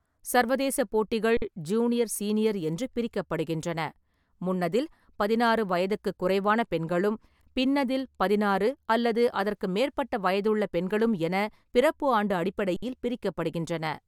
சர்வதேச போட்டிகள் junior, senior என்று பிரிக்கப்படுகின்றன, முன்னதில் பதினாறு வயதுக்குக் குறைவான பெண்களும் பின்னதில் பதினாறு அல்லது அதற்கு மேற்பட்ட வயதுள்ள பெண்களும் என பிறப்பு ஆண்டு அடிப்படையில் பிரிக்கப்படுகின்றன.